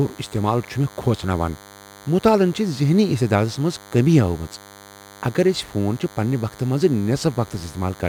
ژوٚر استعمال چھ مےٚ کھوژناوان، مطالعن چھےٚ ذہنی استعدادس منٛز کٔمی ہٲومٕژ اگر ٲسۍ فون چھ پنٛنہ وقتہٕ منٛزٕ نٮ۪صف وقتس استعمال